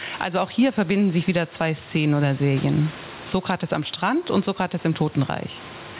Also auch hier verbinden sich wieder zwei Szenen oder Serien. Sokrates am Strand und Sokrates im Totenreich.